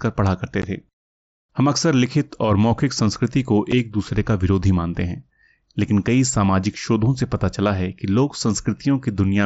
कर पढ़ा करते थे हम अक्सर लिखित और मौखिक संस्कृति को एक दूसरे का विरोधी मानते हैं लेकिन कई सामाजिक शोधों से पता चला है कि लोक संस्कृतियों की दुनिया